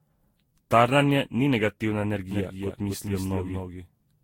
Tarnanje ni negativna energija, kot mislijo mnogi.